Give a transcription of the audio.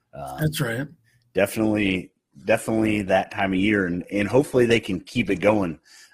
um, that's right. Definitely, definitely that time of year, and and hopefully they can keep it going.